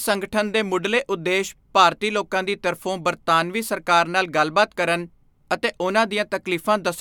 ਸੰਗਠਨ ਦੇ ਮੁਢਲੇ ਉਦੇਸ਼ ਭਾਰਤੀ ਲੋਕਾਂ ਦੀ ਤਰਫੋਂ ਬਰਤਾਨਵੀ ਸਰਕਾਰ ਨਾਲ ਗੱਲਬਾਤ ਕਰਨ ਅਤੇ ਉਨ੍ਹਾਂ ਦੀਆਂ ਤਕਲੀਫਾਂ ਦੱਸਣ